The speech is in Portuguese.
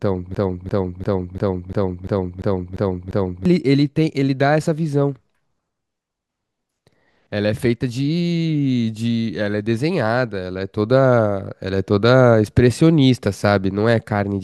ele ele tem, ele dá essa visão. Ela é feita de, de, ela é desenhada, ela é toda, ela é toda expressionista, sabe? Não é carne